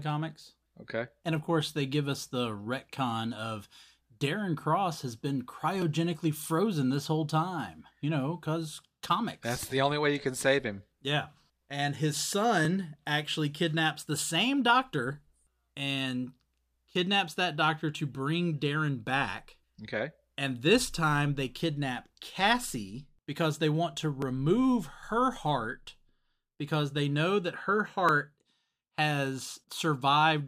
comics. Okay. And of course, they give us the retcon of Darren Cross has been cryogenically frozen this whole time, you know, because comics. That's the only way you can save him. Yeah. And his son actually kidnaps the same doctor and kidnaps that doctor to bring Darren back. Okay. And this time they kidnap Cassie because they want to remove her heart because they know that her heart has survived